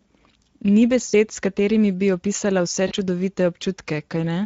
Ni besed, s katerimi bi opisala vse čudovite občutke, kajne?